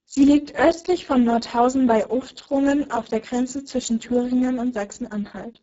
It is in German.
Sie liegt östlich von Nordhausen bei Uftrungen, auf der Grenze zwischen Thüringen und Sachsen-Anhalt.